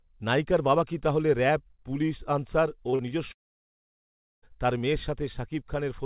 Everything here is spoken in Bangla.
নায়িকার বাবা কি তাহলে র‍্যাব, পুলিশ, আনসার ও নিজস্ব তার মেয়ের সাথে শাকিব খানের